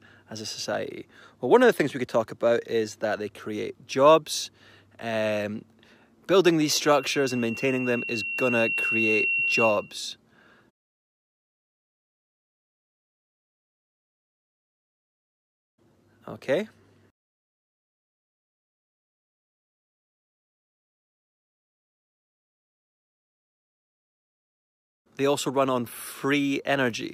as a society? Well, one of the things we could talk about is that they create jobs. Um, building these structures and maintaining them is going to create jobs. Okay. They also run on free energy,